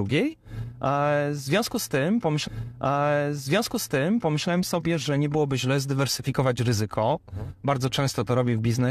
drugiej. E, w związku z tym pomyślałem sobie, że nie byłoby źle zdywersyfikować ryzyko. Bardzo często to robię w biznesie,